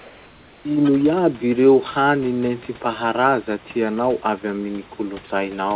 Ino iaby ireo karaza sakafo netim-paharaza la tianao avy amin'ny fombafombanareo?